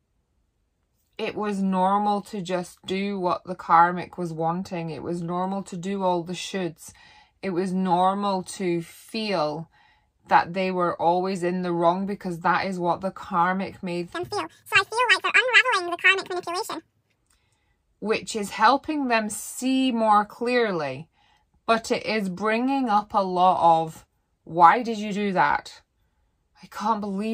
It was normal to just do what the karmic was wanting. It was normal to do all the shoulds. It was normal to feel that they were always in the wrong because that is what the karmic made them feel. So I feel like they're unraveling the karmic manipulation, which is helping them see more clearly, but it is bringing up a lot of why did you do that? I can't believe